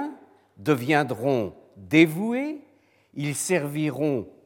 deviendront dévoués, ils serviront